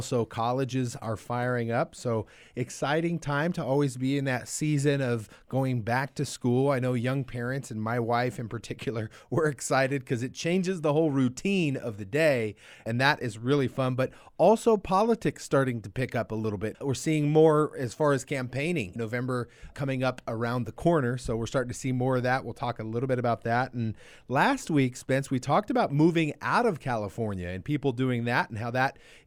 also colleges are firing up. So, exciting time to always be in that season of going back to school. I know young parents and my wife in particular were excited cuz it changes the whole routine of the day, and that is really fun, but also politics starting to pick pick up a little bit. We're seeing more as far as campaigning. November coming up around the corner, so we're starting to see more of that. We'll talk a little bit about that. And last week, Spence, we talked about moving out of California and people doing that and how that